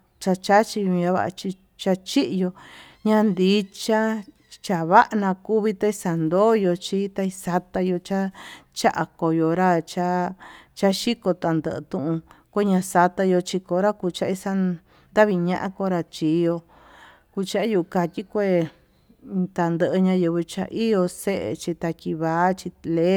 chachachí ñuñavachí xiyuu yandichá chava'a nakuvi chandoyo chí taixata yuu cha'a, cha'a konroya cha'a chaxhiko tandon tuun koñaxatu yuu chikonra kuchaixán taviña konrá chió kuchayio kachi kué tandoña kuchu chaío xe'e, chikachivachi